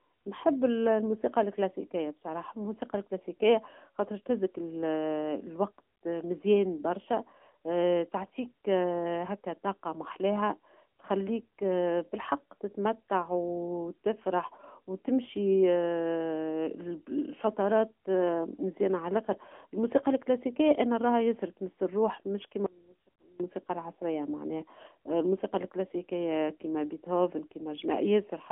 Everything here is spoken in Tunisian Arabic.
نحب الموسيقة الكلاسيكية بصراحة الموسيقى الكلاسيكية خاطرش تهزك لوقت مزيان برشا تعطيك هكا طاقة محلاها ، تخليك بالحق تتمتع وتفرح وتمشي لفترات مزيانة علخر ، الموسيقى الكلاسيكية أنا نراها ياسر تمس الروح مش كيما الموسيقى العصرية معناها ، الموسيقى الكلاسيكية كما بيتهوفين ياسر حاجة